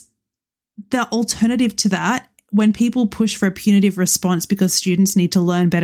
the alternative to that, when people push for a punitive response because students need to learn better